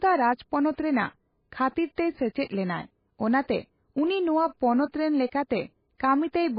ᱨᱟᱡᱯᱚᱱᱚᱛ ᱨᱮᱱᱟᱜ ᱠᱷᱟᱹᱛᱤᱨᱛᱮᱭ ᱥᱮᱪᱮᱫ ᱞᱮᱱᱟᱭ, ᱚᱱᱟᱛᱮ ᱩᱱᱤ ᱱᱚᱣᱟ ᱯᱚᱱᱚᱛ ᱨᱮᱱ ᱞᱮᱠᱟᱛᱮ ᱠᱟᱢᱤᱛᱮᱭ